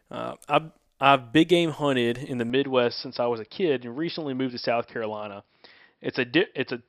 Uh, I've, I've big game hunted in the Midwest since I was a kid, and recently moved to South Carolina. It's a di- it's a